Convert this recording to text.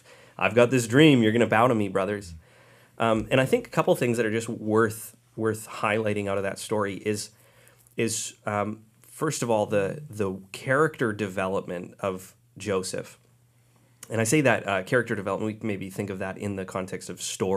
I've got this dream. You're going to bow to me, brothers. Um, and I think a couple things that are just worth worth highlighting out of that story is is um, first of all the the character development of Joseph. And I say that uh, character development, we maybe think of that in the context of